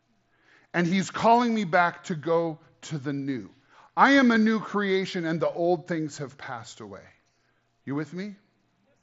and He's calling me back to go to the new. I am a new creation and the old things have passed away. You with me?